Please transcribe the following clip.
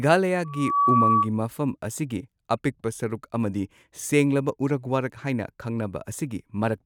ꯃꯦꯘꯥꯂꯌꯥꯒꯤ ꯎꯃꯪꯒꯤ ꯃꯐꯝ ꯑꯁꯤꯒꯤ ꯑꯄꯤꯛꯄ ꯁꯔꯨꯛ ꯑꯃꯗꯤ ꯁꯦꯡꯂꯕ ꯎꯔꯛ ꯋꯥꯔꯛ ꯍꯥꯏꯅ ꯈꯪꯅꯕ ꯑꯁꯤꯒꯤ ꯃꯔꯛꯇ